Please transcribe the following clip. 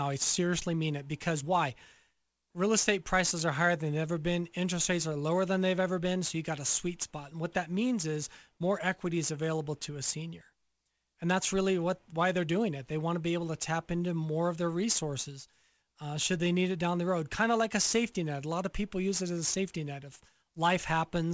I seriously mean it because why? Real estate prices are higher than they've ever been. Interest rates are lower than they've ever been. So, you got a sweet spot. And what that means is more equity is available to a senior and that's really what why they're doing it. They want to be able to tap into more of their resources uh, should they need it down the road. Kind of like a safety net. A lot of people use it as a safety net. If life happens,